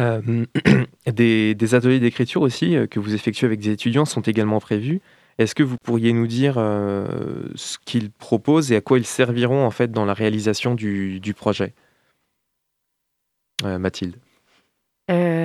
des ateliers d'écriture aussi que vous effectuez avec des étudiants sont également prévus. Est-ce que vous pourriez nous dire euh, ce qu'ils proposent et à quoi ils serviront en fait dans la réalisation du, projet euh, Mathilde.